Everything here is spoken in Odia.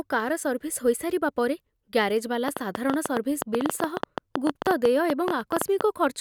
କାର ସର୍ଭିସ୍ ହୋଇସାରିବା ପରେ ଗ୍ୟାରେଜବାଲା ସାଧାରଣ ସର୍ଭିସ୍ ବିଲ୍ ସହ ଗୁପ୍ତ ଦେୟ ଏବଂ ଆକସ୍ମିକ ଖର୍ଚ୍ଚ